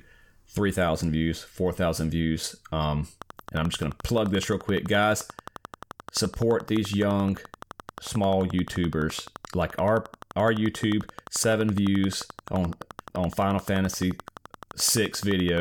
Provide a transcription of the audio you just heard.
3,000 views, 4,000 views. Um, and I'm just going to plug this real quick. Guys, support these young, small YouTubers like our. Our YouTube, seven views, on on Final Fantasy six video.